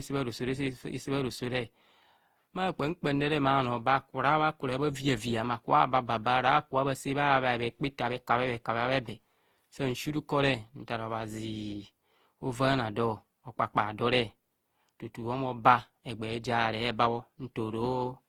esesebharosore ese sebharosore bha kpam kpanme ma bhano ba kara bhakara bha via via mma kabha baba bara ka bha sebha hekpa eto ha bhe kabhe bhekabhe abhe br san sirukore nta obhazi ovana dor okoakpa dore tutu onaoba egba gere ebabho ntoro